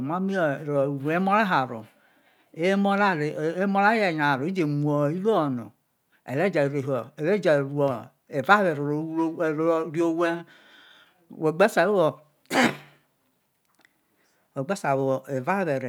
omamo ruō e ma ha ro emo ra je nya haro eje muo iruo ho no ere je reho ore je eva ware ro ro rua ogbesa, wo ogbe sai wo eva ware